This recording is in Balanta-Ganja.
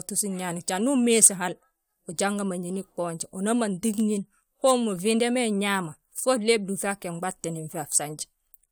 nyaale jandi ummeesi hal, ujanga ma ñini gboonje. Uman nti ñin, hommu fyinde ma nñaama, fo flee flúŧi aa ggi nɓattini fi a saanj.